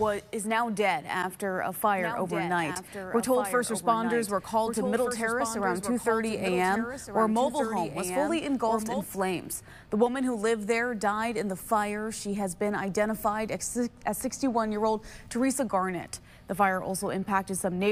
was, is now dead after a fire overnight. We're told first responders were called to Middle Terrace around 2.30 a.m., where a mobile home was fully engulfed in flames. The woman who lived there died in the fire. She has been identified as 61-year-old Teresa Garnett. The fire also impacted some